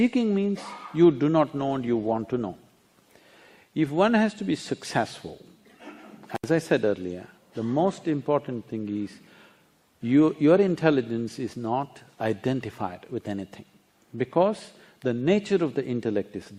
seeking means you do not know and you want to know. If one has to be successful, as I said earlier, the most important thing is you, your intelligence is not identified with anything. Because the nature of the intellect is